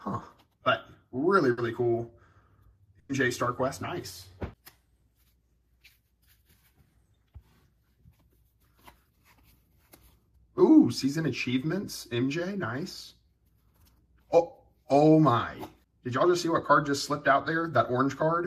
Huh. But really, really cool. MJ StarQuest. Nice. Ooh, season achievements. MJ. Nice. Oh, oh my. Did y'all just see what card just slipped out there? That orange card?